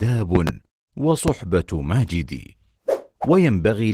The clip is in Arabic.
واداب وصحبه ماجد وينبغي